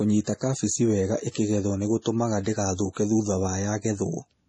Kũnyita kabeci wega ĩkĩgethwo nĩgũtũmaga ndĩgathũke thutha wa yagethwo.